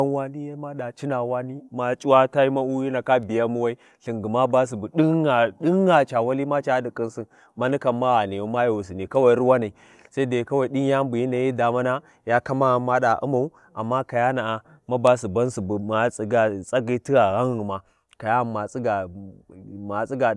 wani mada cina wani, ma cuwa te ma’u hyi ndaka biyamu wai, Lthin gma ba subu ɗingha ɗingh. Ca walima caɗi ƙinsin manikan ma ghanimuma kawai ghi wu sini ruwanai, saiɗai ɗin yani bu hyi nahy damana saidai kawai ɗin yani bu hyi nahyi damana, ya kamaghin maɗa Ummau, amma kayana’a maba suban subu ma tsiga tsagyi ti gha ghanghima, kayani ma-ma tsiguɗi